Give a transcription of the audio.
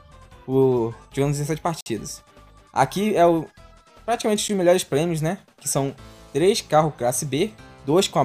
Por, jogando 17 partidas. Aqui é o praticamente os melhores prêmios, né? Que são 3 carros classe B, 2 com